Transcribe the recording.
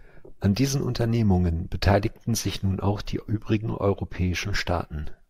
An diesen Unternehmungen beteiligten sich nun auch die übrigen europäischen Staaten.